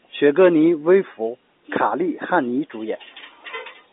雪歌妮·薇佛、卡利·汉尼主演。